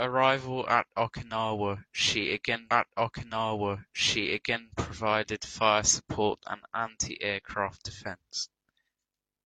arrival at Okinawa, she again provided fire support and anti-aircraft defense.